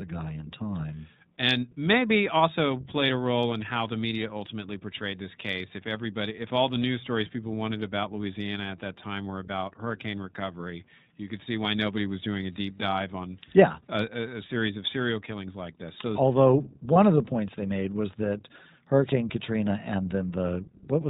the guy in time. And maybe also played a role in how the media ultimately portrayed this case. If everybody, if all the news stories people wanted about Louisiana at that time were about hurricane recovery, you could see why nobody was doing a deep dive on yeah. a, a series of serial killings like this. So, although one of the points they made was that Hurricane Katrina and then the what was